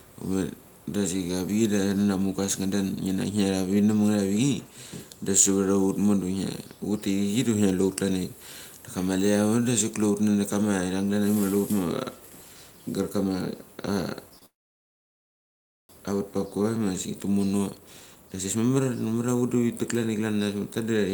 Asik abik da klan kinak tavinim nget avik da savara hut mo, hut techrichei kusnia kule hut klan deirik. Daka mali angabas da asik kule hut nanek kama vang klan avik kule hut galka avatpap kavap ma asik tumono. Da asik ambas mamar hunamar mamar hut da huritek klan da irik klan. Kivira da amarglemda dak hut da ambas mamar,